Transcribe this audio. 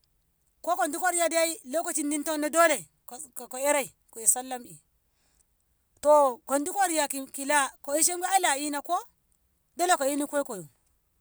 koka dukno riyadai lokcinninto dole k- ko eray ku'e sallammi to ko duko riya kila k ishe go'ila ina ko dole ko ina koykoyo